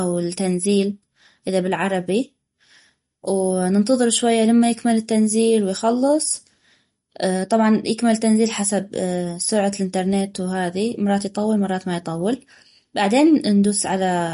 أو التنزيل اذا بالعربي وننتظر شوية لما يكمل التنزيل ويخلص طبعا يكمل التنزيل حسب سرعة الأنترنت و هاذي مرات يطول ومرات ما يطول بعدين ندوس على